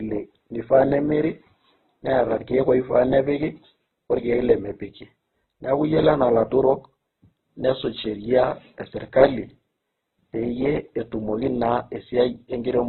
vile nifaa nemiri, neeta irkeek oifaa nepiki, orkeek lemepiki. Neeku yiolo enaa laturok, nesuj sheria e sirkali, peyie etumoki naa esiai enkiremore